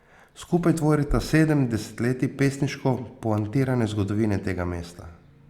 Skupaj tvorita sedem desetletij pesniško poantirane zgodovine tega mesta.